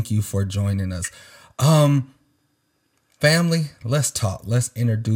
you for joining us. Um family, let's talk. Let's introduce